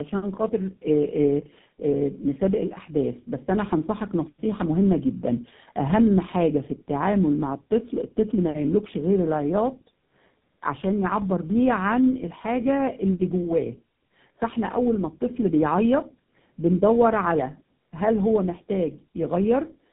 علشان خاطر آه، آه، آه، نسابق الأحداث بس أنا هنصحك نصيحة مهمة جدا أهم حاجة في التعامل مع الطفل الطفل ما يملكش غير العياط عشان يعبر بيه عن الحاجة اللي جواه فاحنا أول ما الطفل بيعيط بندور على هل هو محتاج يغير